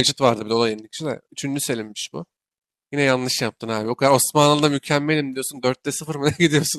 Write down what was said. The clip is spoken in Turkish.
vardı bir de o da yenilikçi de. Üçüncü Selim'miş bu. Yine yanlış yaptın abi. O kadar Osmanlı'da mükemmelim diyorsun. dörtte sıfır mı ne gidiyorsun